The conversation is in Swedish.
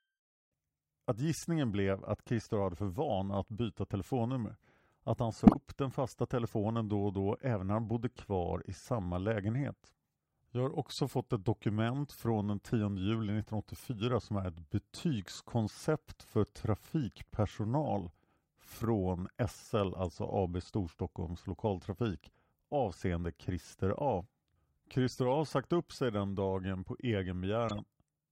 Att gissningen blev att Christer hade för van att byta telefonnummer. Att han sa upp den fasta telefonen då och då även när han bodde kvar i samma lägenhet. Jag har också fått ett dokument från den 10 juli 1984 som är ett betygskoncept för trafikpersonal från SL, alltså AB Storstockholms lokaltrafik avseende Christer A. Christer A har sagt upp sig den dagen på egen begäran.